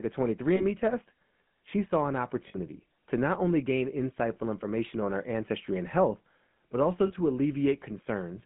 a 23andMe test, she saw an opportunity to not only gain insightful information on her ancestry and health, but also to alleviate concerns